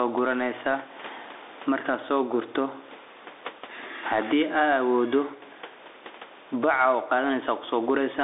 guraneysaa markaad soo gurto haddii aa awoodu bacow qaadaneysaa ku sugnaysa